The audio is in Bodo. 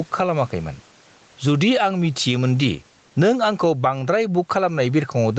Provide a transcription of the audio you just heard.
बुक खालामाखैमोन, जुदि आं मिथियोमोन दि नों आंखौ बांद्राय बुक खालामनाय बिरखंआव